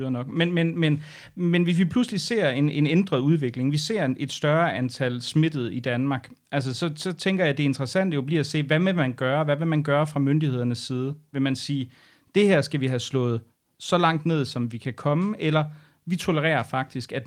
nok. Men, men, men, men hvis vi pludselig ser en, en ændret udvikling, vi ser en, et større antal smittet i Danmark, altså så, så tænker jeg, at det interessante jo bliver at se, hvad vil man gøre, hvad vil man gøre fra myndighedernes side? Vil man sige, det her skal vi have slået så langt ned, som vi kan komme, eller vi tolererer faktisk, at